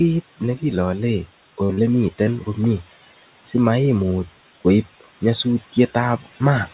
kiit nekiloole ole miten komie simaimuuch koip nyasutietab maat